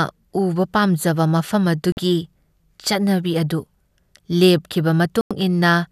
ꯎꯕ ꯄꯥꯝꯖꯕ ꯃꯐꯝ ꯑꯗꯨꯒꯤ ꯆꯠꯅꯕꯤ ꯑꯗꯨ ꯂꯦꯞꯈꯤꯕ ꯃꯇꯨꯡ ꯏꯟꯅ